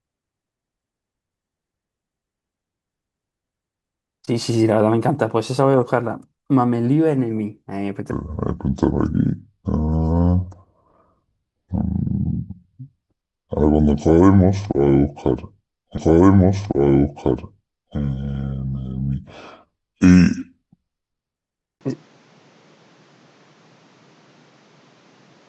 Sí, sí, sí, la verdad me encanta. Pues esa voy a buscarla. Mamelio Enemy. Ahí voy a apuntar voy a apuntar aquí. Ah, mm, Ahora cuando acabemos, la voy a buscar. Enemy. Y Ah, sí. Ah, tampoco, tampoco lo sabía. No, no, eh, o